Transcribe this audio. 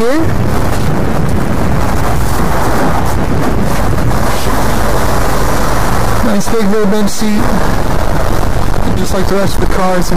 here. Nice big rear bench seat. And just like the rest of the car, it's in